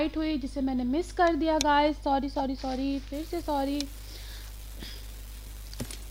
fight हुई जिसे मैंने मिस कर दिया गाय सॉरी सॉरी सॉरी फिर से सॉरी